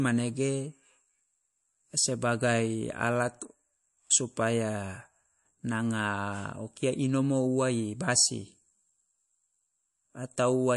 manege sebagai alat supaya nanga kia inomo ua i basi atau ua